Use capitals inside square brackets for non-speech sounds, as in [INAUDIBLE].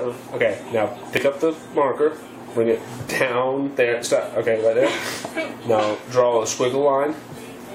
Oh. Okay, now pick up the marker, bring it down there. Stop. Okay, right there. [LAUGHS] now draw a squiggle line.